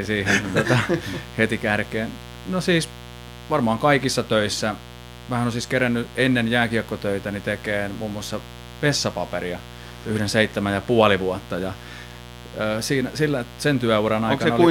siihen tuota, heti kärkeen. No siis varmaan kaikissa töissä. vähän on siis kerännyt ennen jääkiekkotöitä niin tekeen muun muassa vessapaperia yhden seitsemän ja puoli vuotta. Ja siinä, sillä, sen työuran aikana... Onko se